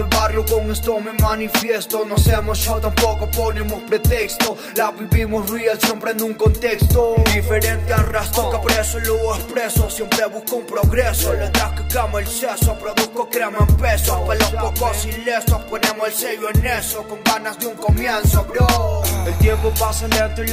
barrio, con esto me manifiesto No hacemos show, tampoco ponemos pretexto La vivimos real, siempre en un contexto Diferente al resto que preso lo expreso Siempre busco un progreso Letras que cama el seso, produzco crema en peso Para pues los pocos ilesos, ponemos el sello en eso Con ganas de un comienzo, bro El tiempo pasa lento y